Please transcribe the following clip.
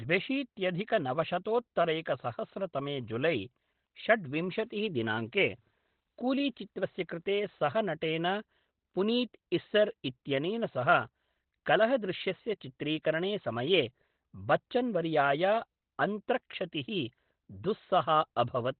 द्व्यशीत्यधिकनवशतोत्तरैकसहस्रतमे जुलै षड्विंशतिः दिनाङ्के, कूलीचित्रस्य कृते सह नटेन पुनीत् इस्सर् इत्यनेन सह कलहदृश्यस्य चित्रीकरणे समये बच्चन्वर्याय अन्त्रक्षतिः दुस्सहा अभवत्।